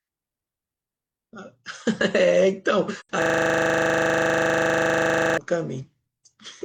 É, então, aí no caminho.